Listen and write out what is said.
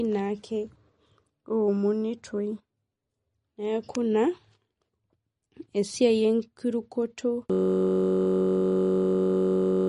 naake eomonitoi neaku na esiai enkirukoto naloito